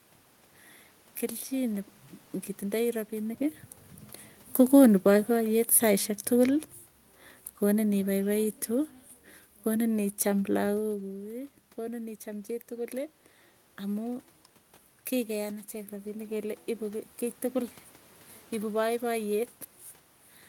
kelchin ngi tindoi rapinik kokonu popoiyet saisiek tuguk konin ipaipaitu konin icham lagok guk konin icham. Chi tugul amu kigeyan achek rapinik kele ipu ki tugul ipu poipoiyet